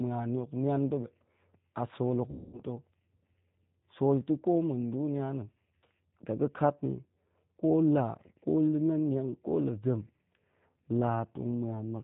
muan ntiem hok nian ba bee, a sol hok ta̱ sol ta̱ komma̱ nduniya na̱ ta ga̱ komma̱ nduniya na̱ la ga̱ kat ni, ko la ko la zem la tong muan